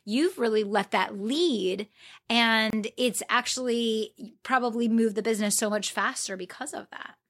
you've really let that lead. And it's actually probably moved the business so much faster because of that.